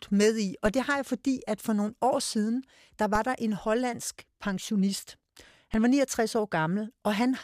med i, og det har jeg fordi, at for nogle år siden, der var der en hollandsk pensionist. Han var 69 år gammel, og han